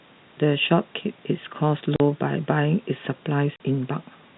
the shop keeps its costs low by buying its supplies in bulk